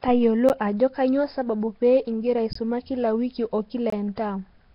Tayiolo ajo kanyioo sababu pee ingira aisuma kila wiki okila entaam.